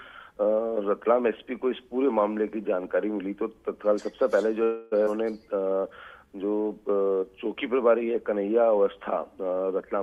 Ratlam SP को इस पूरे मामले की जानकारी मिली तो तत्काल सबसे पहले जो है उन्होंने जो चौकी प्रभारी है कन्हैया अवस्था रतलाम